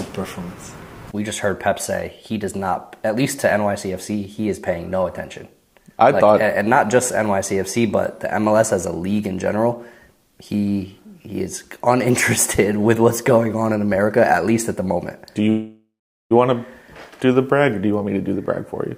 good performance. We just heard Pep say he does not, at least to NYCFC, he is paying no attention. I like, thought, and not just NYCFC, but the MLS as a league in general. He he is uninterested with what's going on in America, at least at the moment. Do you want to do the brag, or do you want me to do the brag for you?